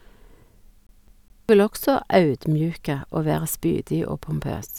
vil også audmjuke og vere spydig og pompøs.